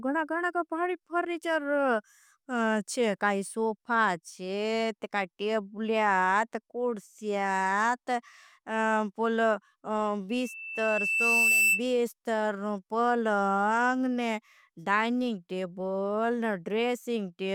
गणा का फर्णीचर चे। काई सोपा चे तो काई टेबल्यात कुड़स्यात। पोलो बीस्तर सोण, बीस्तर पलंग, डाइनिंग टेबल, ड्रेसिंग